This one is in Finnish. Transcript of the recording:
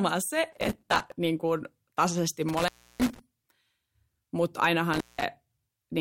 se, että niin kuin tasaisesti mutta ainahan se niin